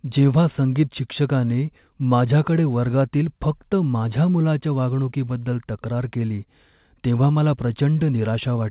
जेव्हा संगीत शिक्षकाने माझ्याकडे वर्गातील फक्त माझ्या मुलाच्या वागणुकीबद्दल तक्रार केली तेव्हा मला प्रचंड निराशा